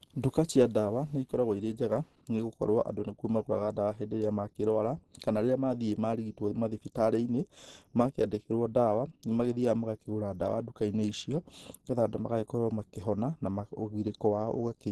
Nduka cia dawa nĩ ikoragwo irĩ njega nĩ gũkorwo andũ nĩkuo magũraga ndawa hĩndĩ ĩrĩa makĩrwara, kana rĩrĩa mathiĩ makĩrigitwo mathibitarĩ-inĩ, makĩandĩkĩrwo ndawa, nĩ magĩthiaga magakĩgũra ndawa nduka-inĩ icio, nĩgetha andũ magagĩkorwo makĩhona na ũgirĩko wao ũgakĩnyiha